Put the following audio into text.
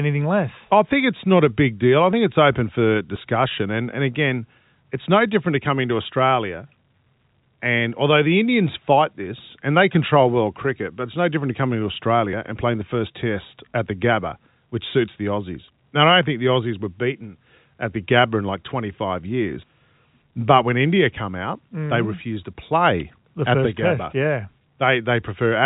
anything less. I think it's not a big deal. I think it's open for discussion. And, and again, it's no different to coming to Australia. And although the Indians fight this and they control world cricket, but it's no different to coming to Australia and playing the first test at the Gabba, which suits the Aussies. Now, I don't think the Aussies were beaten at the Gabba in like 25 years. But when India come out, mm. they refuse to play the at the Gabba. Test, yeah. They, they prefer